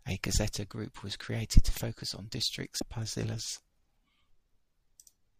A gazetteer group was created to focus on districts upazilas.